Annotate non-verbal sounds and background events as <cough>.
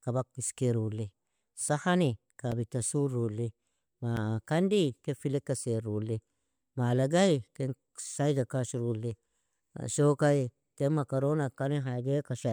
kabak iskeeru li, sahani kabita suru li, <hesitation> kandi ken filaka seru li, maalagayi ken shayga kashru li, shokayi ken macarona ikan haje eka